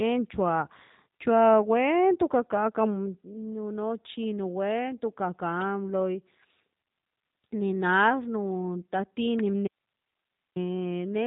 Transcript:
c̱hua c̱hua netoꞌ kaka kam no nu chino wento ka kan loi ninax non tatini ni nede